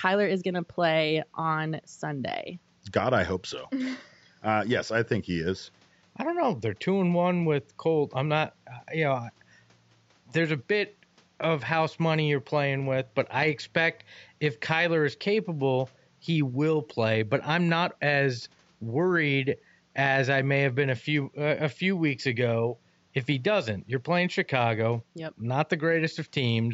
Kyler is going to play on Sunday? God, I hope so. uh, yes, I think he is. I don't know. They're two and one with Colt. I'm not. You know, there's a bit of house money you're playing with, but I expect if Kyler is capable, he will play. But I'm not as worried as I may have been a few uh, a few weeks ago if he doesn't, you're playing Chicago. Yep. Not the greatest of teams.